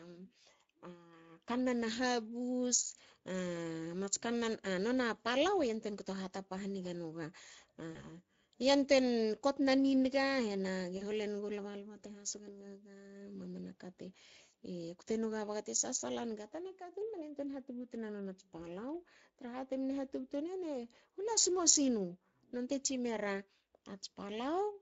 kannan. a habus. a mats kannan. A nona palau e yantuein kto hatapa hanige nuga. yantuen kotna ni niga. Age hol enga lbalba te hasoge nguga e kte nuga baga te sasala naga. tana katun mne yantuein hatubut nats palau traha temne ha tubtu nin e hula singo sinu. nonte tsimera ats palau